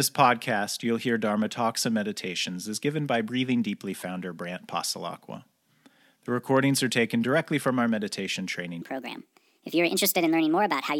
this podcast, you'll hear Dharma talks and meditations as given by Breathing Deeply founder Brant Passalacqua. The recordings are taken directly from our meditation training program. If you're interested in learning more about how you